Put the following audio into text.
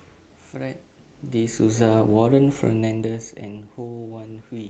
Fred De Souza Warren Fernandez and Ho Wan Hui